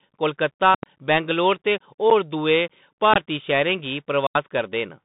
कोलकत्ता, बैंगलोर ते होर दुए भारती शैह्‌‌‌रें गी प्रवास करदे न।